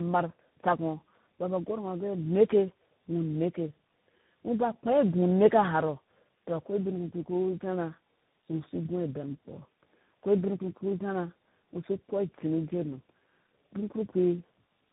marh utsak ngɔ mbɔ ba gorh ngɔ gɛ neke ngɔ neke ngɔ neke ngɔ ba kpɛ ngɔ nggu nekeha rho tɔ akwai ubin kpurkpii ku zharha si gungo ibɛn kpo akwai ubin kpurkpii ku zharha ngɔ si kpowɔ itsi ni ijee num ubin kpurkpii